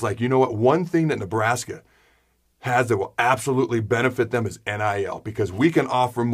like, you know what? One thing that Nebraska has that will absolutely benefit them is NIL, because we can offer